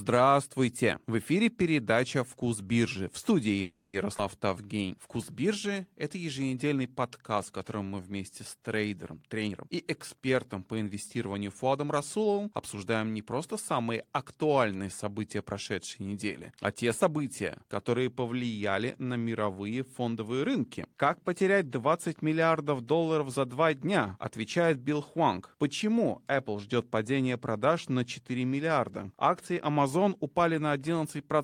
Здравствуйте! В эфире передача «Вкус биржи» в студии Ярослав Тавгень. «Вкус биржи» — это еженедельный подкаст, в котором мы вместе с трейдером, тренером и экспертом по инвестированию Фуадом Расуловым обсуждаем не просто самые актуальные события прошедшей недели, а те события, которые повлияли на мировые фондовые рынки. Как потерять 20 миллиардов долларов за два дня, отвечает Билл Хуанг. Почему Apple ждет падения продаж на 4 миллиарда? Акции Amazon Amazon упали на 11%,